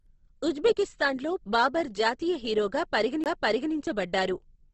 ఉజ్బెకిస్తాన్లో బాబర్ జాతీయ హీరోగా పరిగణించబడ్డారు.